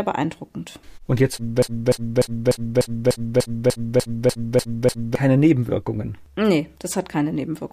beeindruckend. Und jetzt, wenn keine Nebenwirkungen. Nee, das hat keine Nebenwirkung.